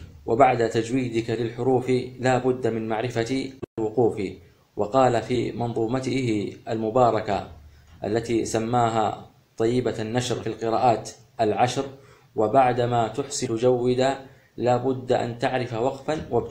وبعد تجويدك للحروف لا بد من معرفة الوقوف وقال في منظومته المباركة التي سماها طيبة النشر في القراءات العشر وبعدما تحسن تجود لابد أن تعرف وقفا